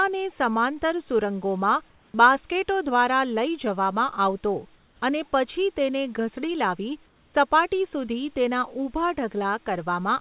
સમાંતર સુરંગોમાં બાસ્કેટો દ્વારા લઈ જવામાં આવતો અને પછી તેને ઘસડી લાવી સપાટી સુધી તેના ઊભા ઢગલા કરવામાં